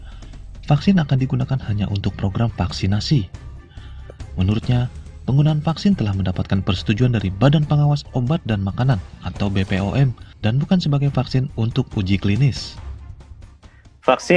vaksin akan digunakan hanya untuk program vaksinasi. Menurutnya, penggunaan vaksin telah mendapatkan persetujuan dari Badan Pengawas Obat dan Makanan atau BPOM dan bukan sebagai vaksin untuk uji klinis. Vaksin